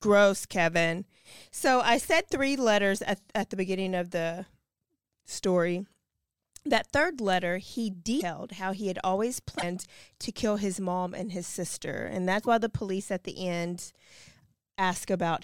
Gross, Kevin. So I said three letters at, at the beginning of the story. That third letter, he detailed how he had always planned to kill his mom and his sister. And that's why the police at the end ask about